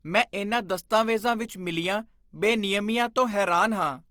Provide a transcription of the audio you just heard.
ਮੈਂ ਇਨ੍ਹਾਂ ਦਸਤਾਵੇਜ਼ਾਂ ਵਿੱਚ ਮਿਲੀਆਂ ਬੇਨਿਯਮੀਆਂ ਤੋਂ ਹੈਰਾਨ ਹਾਂ।